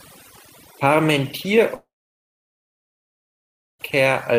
Parmentier Rückkehr als